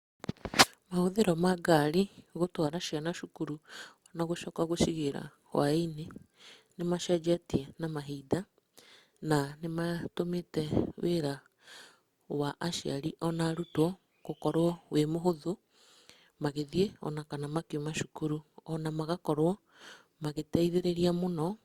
Mahũthĩro ma ngari gũtwara ciana cukuru na gũcoka gũcigĩra hwainĩ nĩ macenjetie na mahinda, na nĩ matũmĩte, wĩra wa aciari ona arutwo gũkorwo wĩ mũhũthũ magĩthiĩ ona kana makiuma cukuru, ona magakorwo magĩteithĩrĩria mũno